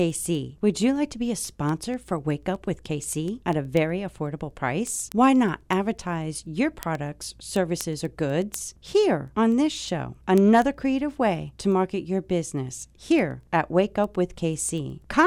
KC. Would you like to be a sponsor for Wake Up with KC at a very affordable price? Why not advertise your products, services, or goods here on this show? Another creative way to market your business here at Wake Up with KC.